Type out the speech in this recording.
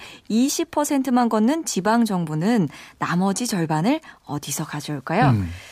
20%만 걷는 지방 정부는 나머지 절반을 어디서 가져올까요? 음.